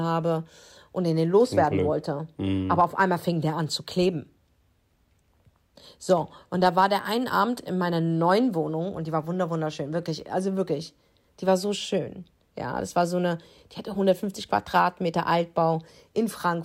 habe und den loswerden okay. wollte. Mhm. Aber auf einmal fing der an zu kleben. So, und da war der einen Abend in meiner neuen Wohnung und die war wunderschön, wirklich, also wirklich, die war so schön. Ja, das war so eine, die hatte 150 Quadratmeter Altbau in